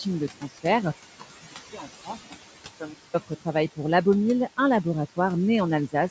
de transfert à subsister en France. Comme de l'offre travail pour Labomil, un laboratoire né en Alsace,